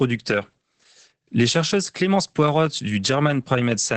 reproducteur. Les chercheuses Clémence Poirot du German Primate